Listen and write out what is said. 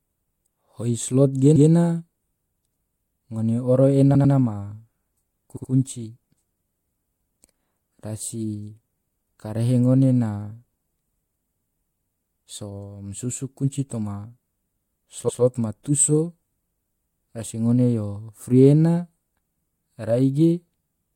hoi solot gena ngone oro ena ma kunci, rasi karehe ngone na so masusu kunci toma solot ma tuso, rasi ngone yo fri ena, rai ge